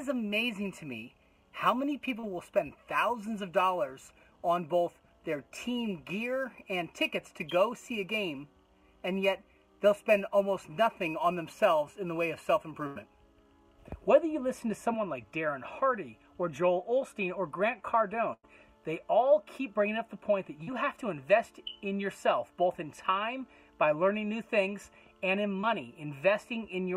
amazing to me how many people will spend thousands of dollars on both their team gear and tickets to go see a game, and yet they'll spend almost nothing on themselves in the way of self-improvement. Whether you listen to someone like Darren Hardy or Joel Osteen or Grant Cardone, they all keep bringing up the point that you have to invest in yourself, both in time by learning new things and in money, investing in